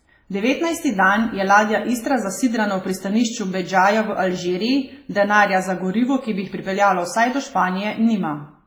Devetnajsti dan je ladja Istra zasidrana v pristanišču Bedžaja v Alžiriji, denarja za gorivo, ki bi jih pripeljalo vsaj do Španije, nima.